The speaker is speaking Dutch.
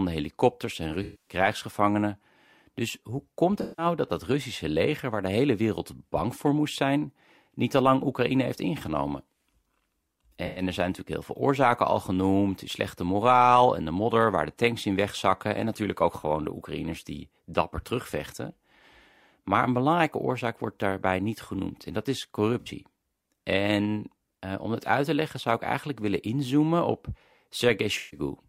helikopters en Russische krijgsgevangenen. Dus hoe komt nou dat dat Russische leger, waar de hele wereld bang voor moest zijn, niet al lang Oekraïne heeft ingenomen? En er zijn natuurlijk heel veel oorzaken al genoemd. Die slechte moraal en de modder waar de tanks in wegzakken. En natuurlijk ook gewoon de Oekraïners die dapper terugvechten. Maar een belangrijke oorzaak wordt daarbij niet genoemd. En dat is corruptie. En eh, om het uit te leggen zou ik eigenlijk willen inzoomen op Sergei Shoigu.